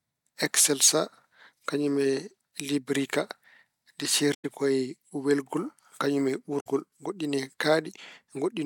ekselsa kañum e libirika. Ɗi ceerti ko e welgol kañum e uurgol. Goɗɗi ne kaaɗi, goɗɗi